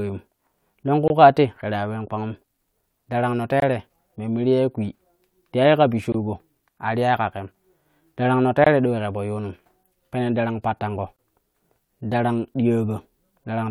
ɓayum longku kaa te ke ta ya ulee kangum. Darangno teere memme ti yai kwii, ti yai ƙa ɓishoƙo a ti yai ƙa ƙem. Darangno ado ule ƙe po yuenum pene darang pattanƙo, darang diyaa ƙo darang